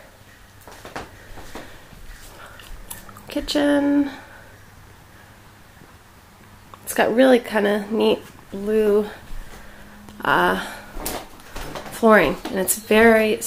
Kitchen got really kind of neat blue uh, flooring and it's very, it